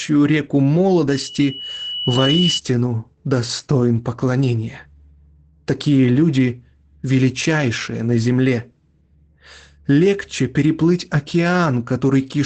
реку молодости, воистину достоин поклонения. Такие люди величайшие на земле – Легче переплыть океан, который